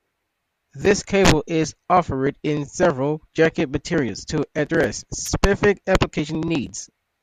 This cable is offered in several jacket materials to address specific applications needs.